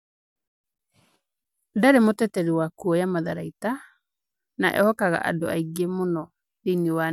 ndarĩ mũteteri wa kuoya matharaita na ehokaga andũ aingĩ mũno thĩinĩ wa